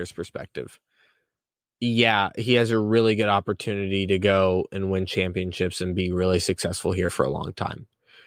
perspective. Yeah, he has a really good opportunity to go and win championships and be really successful here for a long time.